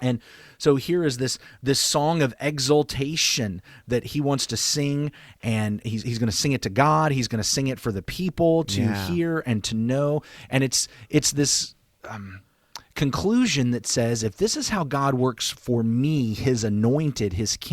And so here is this this song of exultation that he wants to sing, and he's, he's going to sing it to God. He's going to sing it for the people to yeah. hear and to know. And it's it's this. Um, conclusion that says if this is how God works for me, his anointed, his